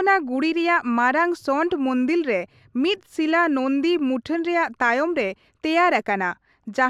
ᱜᱩᱲᱤ ᱨᱮᱭᱟᱜ ᱢᱟᱨᱟᱝ ᱥᱚᱱᱰᱚ ᱢᱩᱱᱫᱤᱞ ᱨᱮ ᱢᱤᱫᱥᱤᱞᱟᱹ ᱱᱚᱱᱫᱤ ᱢᱩᱴᱷᱟᱹᱱ ᱨᱮᱭᱟᱜ ᱛᱟᱭᱚᱢᱨᱮ ᱛᱮᱭᱟᱨ ᱟᱠᱟᱱᱟ,